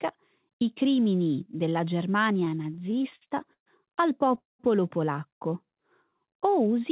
i crimini della Germania nazista al popolo polacco o usi